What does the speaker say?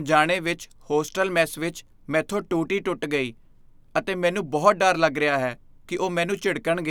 ਅਣਜਾਣੇ ਵਿੱਚ hostel mess ਵਿੱਚ ਮੈਂਥੋਂ ਟੂਟੀ ਟੁੱਟ ਗਈ ਅਤੇ ਮੈਨੂੰ ਬਹੁਤ ਡਰ ਲੱਗ ਰਿਹਾ ਹੈ ਕਿ ਉਹ ਮੈਨੂੰ ਝਿੜਕਣਗੇ।